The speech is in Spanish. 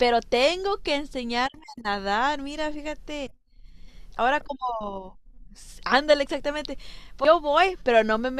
pero tengo que enseñarme a nadar. Mira, fíjate. ahora como... Ándale, exactamente. Porque yo voy, pero no me